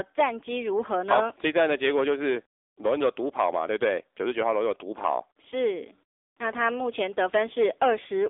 战绩如何呢？好，这站的结果就是。罗恩佐独跑嘛，对不对？九十九号罗恩佐独跑是，那他目前得分是二十